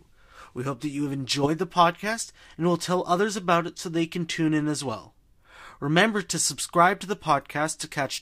We hope that you have enjoyed the podcast and will tell others about it so they can tune in as well. Remember to subscribe to the podcast to catch